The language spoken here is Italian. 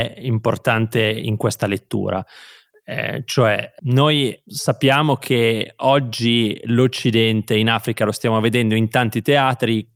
importante in questa lettura, eh, cioè, noi sappiamo che oggi l'Occidente in Africa, lo stiamo vedendo in tanti teatri,